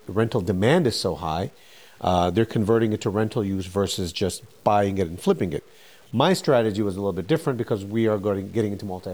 rental demand is so high, uh, they're converting it to rental use versus just buying it and flipping it. My strategy was a little bit different because we are going getting into